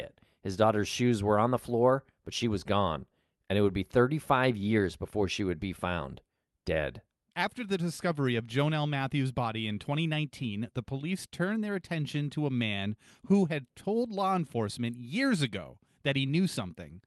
His daughter's shoes were on the floor, but she was gone. And it would be 35 years before she would be found dead. After the discovery of Jonelle Matthews' body in 2019, the police turned their attention to a man who had told law enforcement years ago that he knew something,